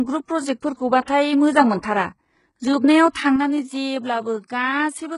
group प्रजेकटफोरखौबाथाय मोजां मोनथारा, जोबनायाव थांनानै जेब्लाबो गासैबो